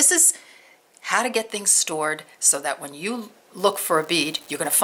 this is how to get things stored so that when you look for a bead, you're going to